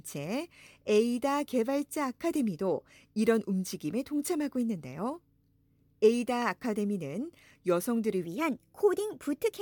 단체 에이다 개발자 아카데미도 이런 움직임에 동참하고 있는데요. 에이다 아카데미는 여성들을 위한 코딩 부트